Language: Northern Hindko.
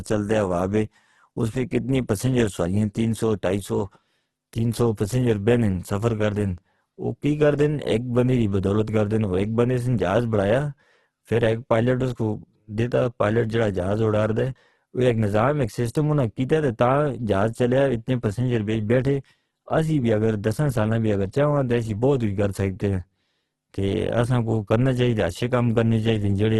چل دے ہوا بھی اس پہ کتنی پسنجر سوائیاں تین سو تائی سو تین سو پسنجر بین ہیں سفر کر دیں وہ کی کر دیں ایک بنی دی بدولت کر دیں وہ ایک بنی سے جاز بڑھایا پھر ایک پائلٹ اس کو دیتا پائلٹ جڑا جاز اڑاردے وہ ایک نظام ایک سسٹم انہیں کیتے تھے تاں جاز چلیا اتنے پسنجر بیش بیٹھے اسی بھی اگر دسنے سالہ بھی اگر چاہو ہیں تو ایسی بہت بھی کر سکتے ہیں تے اسنا کو کرنا چاہیے اچھے کم کرنے چاہیے جڑے